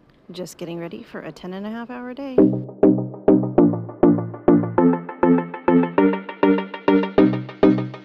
Just getting ready for a 10 and a half hour day.